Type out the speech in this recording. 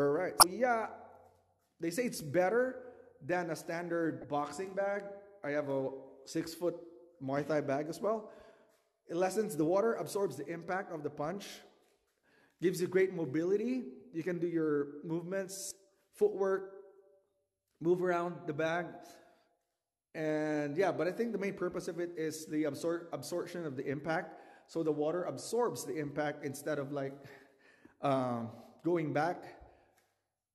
All right, yeah, they say it's better than a standard boxing bag. I have a six foot Muay Thai bag as well. It lessens the water, absorbs the impact of the punch, gives you great mobility. You can do your movements, footwork, move around the bag. And yeah, but I think the main purpose of it is the absor absorption of the impact so the water absorbs the impact instead of like um, going back